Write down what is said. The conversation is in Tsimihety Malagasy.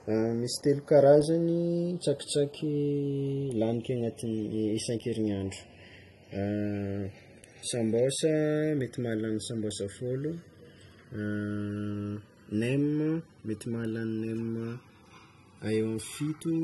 Misy telo karazany tsakitsaky laniky agnatin'ny isan-kerigniandro: sambosa mety mahalany sambosa folo, nem mety mahalany nem eo ain'ny fito